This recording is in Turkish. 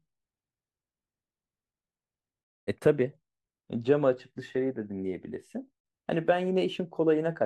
E tabii. E, Camı açıp dışarıyı da dinleyebilirsin. Hani ben yine işin kolayına